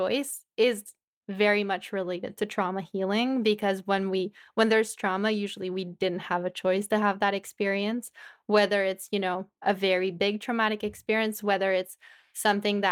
choice is very much related to trauma healing because when we when there's trauma usually we didn't have a choice to have that experience whether it's you know a very big traumatic experience whether it's something